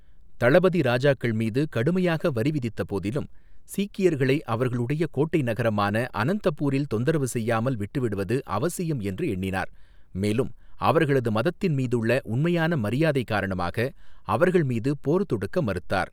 தளபதி ராஜாக்கள் மீது கடுமையாக வரிவிதித்த போதிலும், சீக்கியர்களை அவர்களுடைய கோட்டை நகரமான அனந்தபூரில் தொந்தரவு செய்யாமல் விட்டுவிடுவது அவசியம் என்று எண்ணினார், மேலும் அவர்களது மதத்தின் மீதுள்ள உண்மையான மரியாதை காரணமாக அவர்கள் மீது போர் தொடுக்க மறுத்தார்.